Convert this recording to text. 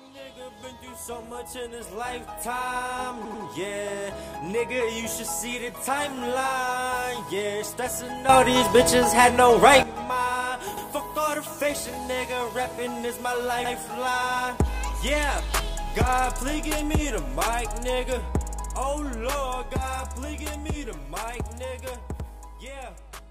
nigga been through so much in his lifetime, yeah. Nigga, you should see the timeline, yeah. Stressing all these bitches had no right mind. Fuck all the fiction, nigga. Rapping is my lifeline, yeah. God, please give me the mic, nigga. Oh Lord, God, please give me the mic, nigga. Yeah.